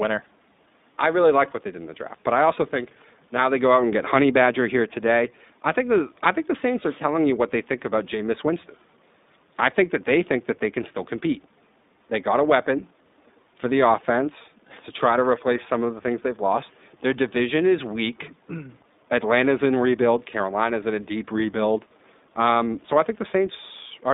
winner. I really like what they did in the draft, but I also think now they go out and get Honey Badger here today. I think the I think the Saints are telling you what they think about Jameis Winston. I think that they think that they can still compete. They got a weapon for the offense to try to replace some of the things they've lost. Their division is weak. Atlanta's in rebuild. Carolina's in a deep rebuild. Um, so I think the Saints are